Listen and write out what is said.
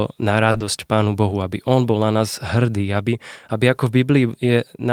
na radosť Pánu Bohu, aby On bol na nás hrdý, aby, aby ako v Biblii je